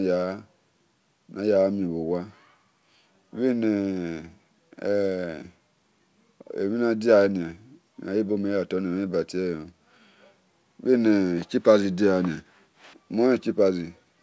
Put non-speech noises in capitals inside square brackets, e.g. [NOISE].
supplose nagagha mion bhowa bheni emhina dia nia [HESITATION] cheapazi diawa mohen cheapazi